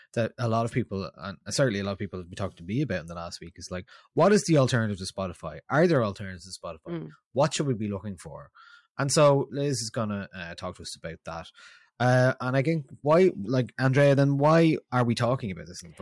that a lot of people, and certainly a lot of people have been talking to me about in the last week, is like, what is the alternative to Spotify? Are there alternatives to Spotify? Mm. What should we be looking for? And so Liz is going to uh, talk to us about that. Uh, and I think why, like Andrea, then why are we talking about this in the